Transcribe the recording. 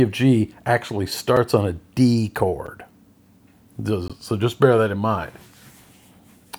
of G actually starts on a D chord. So just bear that in mind.